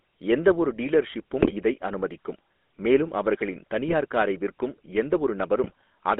எந்தவொரு டீலர்ஷிப்பும் இதை அனுமதிக்கும், மேலும் அவர்களின் தனியார் காரை விற்கும் எந்தவொரு நபரும்